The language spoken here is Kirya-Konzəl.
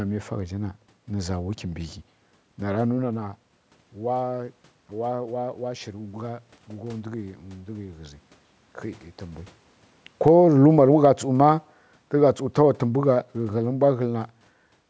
mi fagha na nǝ za wui kimbǝ ghi nara nuna na wa wa wa shǝ́rǝ gwugla ndwughi ghǝzi khi tǝmbwu ko rǝ luma ma rǝgha sǝghǝ tawa tǝmbwu gha ghǝghǝl rǝ mbwa ghǝl na